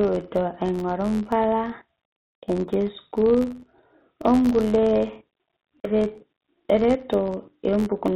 loloito aing'oru mpalaa enshe eskuul onkulie retoo empukunot